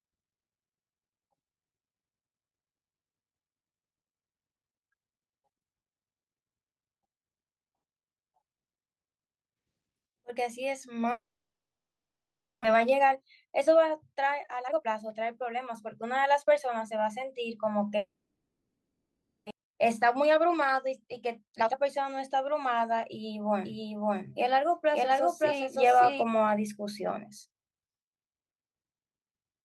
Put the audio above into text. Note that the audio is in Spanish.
porque así es más va a llegar, eso va a traer a largo plazo, traer problemas, porque una de las personas se va a sentir como está muy abrumado y, y que la otra persona no está abrumada y bueno, y a largo plazo eso sí lleva como a discusiones.